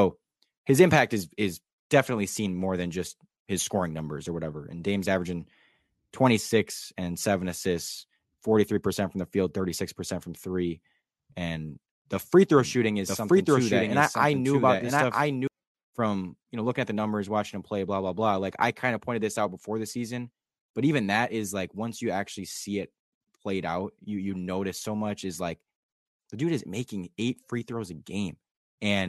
his impact is is definitely seen more than just his scoring numbers or whatever. And Dame's averaging 26 and seven assists, 43% from the field, 36% from three. And the free throw shooting is something too that, and I, I knew about this stuff from, you know, looking at the numbers, watching him play, blah, blah, blah. Like I kind of pointed this out before the season, but even that is like, once you actually see it played out, you, you notice so much is like, the dude is making eight free throws a game. And